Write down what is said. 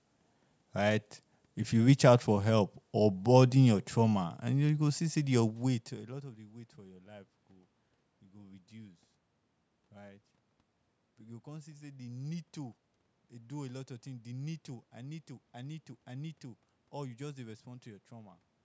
right if you reach out for help or burden your trauma and you go see see your weight a lot of the weight for your life go you go reduce right but you can see say the need to they do a lot of things the need to i need to i need to i need to or you just respond to your trauma